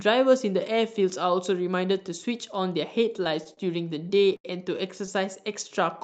drivers in the airfields are also reminded to switch on their headlights during the day and to exercise extra